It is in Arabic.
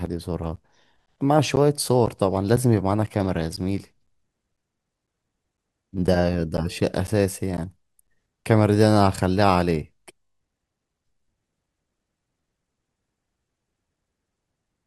يزورها مع شوية صور طبعا لازم يبقى معانا كاميرا يا زميلي ده ده شيء أساسي يعني الكاميرا دي أنا هخليها عليه